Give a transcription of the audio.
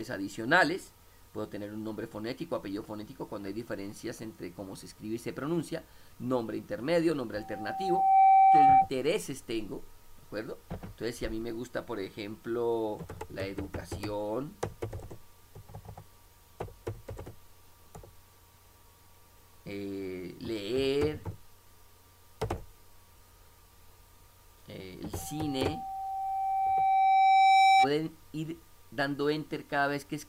adicionales. Puedo tener un nombre fonético, apellido fonético, cuando hay diferencias entre cómo se escribe y se pronuncia. Nombre intermedio, nombre alternativo. ¿Qué intereses tengo? ¿De acuerdo? Entonces, si a mí me gusta, por ejemplo, la educación, eh, leer, eh, el cine, Pueden ir dando enter cada vez que